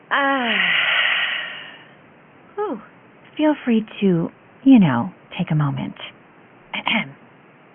Ah. Whew. Feel free to, you know, take a moment.